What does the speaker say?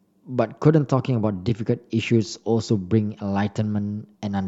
but couldn't talking about difficult issues also bring enlightenment and